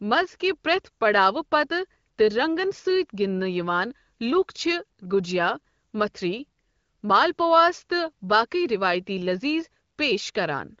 مزٕ کہِ پرٛٮ۪تھ پڑاو پتہٕ تہٕ رنگن سۭتۍ گِندنہٕ یِوان لوٗکھ چھِ گجیا، متھری، مالپواس تہٕ باقےٕ روایتی لذیذ پیش کران۔